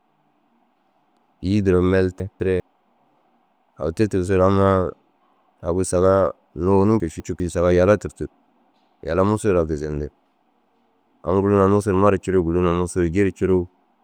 îyi duro meltire. Au te tigisoore ammaa agu saga nuŋu ônum cikuu ši saga yala tûrtug. Yala mûsuu lau gizeyindig. Aŋ guru na mûsuu ru ma ru curuugi guru na ji ru curuug.